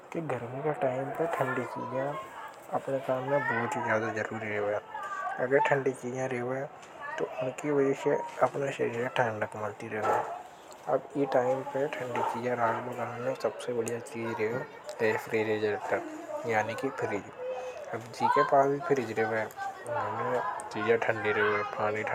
कि गर्मी का टाइम पर थंडी चीजां अपने काम में बहुत ही ज्यादा जरूर रहे हैं अगर थंडी चीजां रहे हैं तो उनकी वजह से अपन शरीर है। ठंडक मीरेवे यह थंडी चीजें और सबसे बढ़िया चीजें